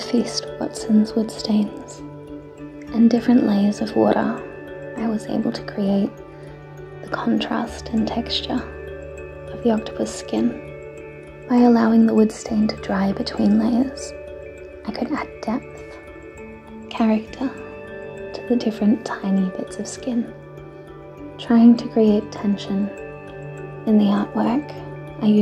Feast Watson's wood stains and different layers of water, I was able to create the contrast and texture of the octopus skin. By allowing the wood stain to dry between layers, I could add depth, character, the different tiny bits of skin, trying to create tension. In the artwork, I